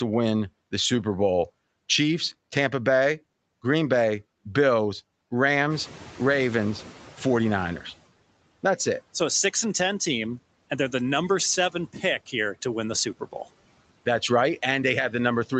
to win the Super Bowl: Chiefs, Tampa Bay, Green Bay, Bills, Rams, Ravens, 49ers. That's it. So a six and ten team and they're the number seven pick here to win the Super Bowl. That's right. And they have the number three